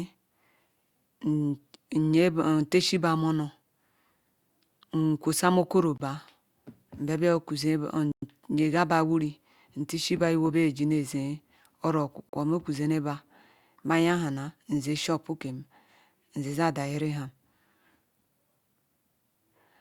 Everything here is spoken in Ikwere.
nyeha ntechi bah momoh nkausa okuroh bah nba bia okuze nyegaba wuri ntishiba bah iweh eji ne ezeh oro okukwo nme kuzene bah nmayana nze shop nkem nzeze adahiri ham